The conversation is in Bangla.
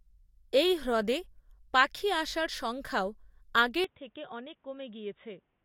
এই হ্রদে পাখি আসার সংখ্যাও আগের থেকে অনেক কমে গিয়েছে